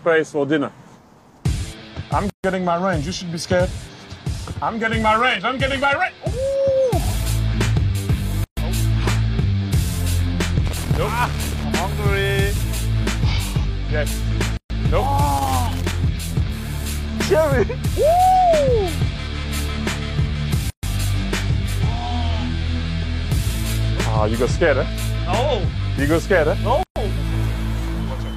pays for dinner. I'm getting my range, you should be scared. I'm getting my range, I'm getting my range. Nope. Ah, I'm hungry. yes. Nope. Oh. Ah. Jerry. Woo! Oh, you got scared, eh? No. You got scared, eh? No.